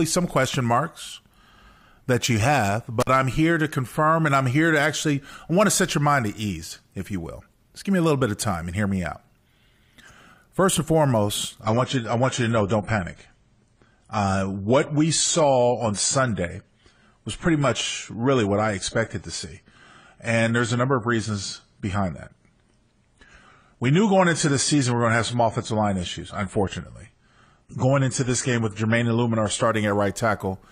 some question marks that you have, but I'm here to confirm and I'm here to actually, I want to set your mind at ease, if you will. Just give me a little bit of time and hear me out. First and foremost, I want you, I want you to know don't panic. Uh, what we saw on Sunday was pretty much really what I expected to see. And there's a number of reasons behind that. We knew going into the season we are going to have some offensive line issues, unfortunately going into this game with Jermaine Eluemunor starting at right tackle,